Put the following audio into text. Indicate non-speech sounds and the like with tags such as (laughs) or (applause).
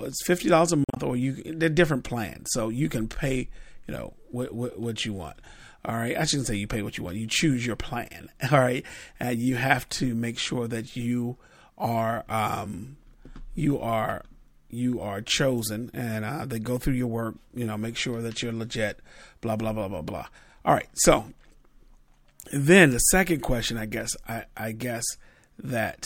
it's fifty dollars a month, or you they're different plans, so you can pay, you know, what what, what you want. All right, I shouldn't say you pay what you want. You choose your plan. (laughs) All right, and you have to make sure that you are um, you are you are chosen, and uh, they go through your work. You know, make sure that you're legit. Blah blah blah blah blah. All right, so then the second question, I guess, I, I guess that